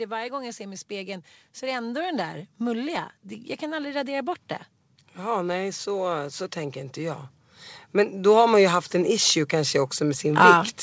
det varje gång jag ser mig i spegeln. Så är det ändå den där mulliga. Jag kan aldrig radera bort det. Ja, nej så, så tänker inte jag. Men då har man ju haft en issue kanske också med sin ja, vikt